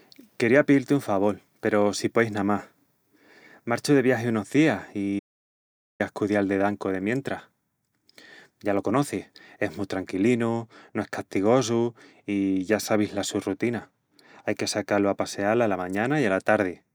quería piíl-ti un favol, peru si pueis namás... Marchu de viagi unus días i poías cudial de Danko demientras. Ya lo conocis, es mu tranquilinu, no es castigosu i ya sabis la su rutina. Ai que sacá-lu a passeal ala mañana i ala tardi,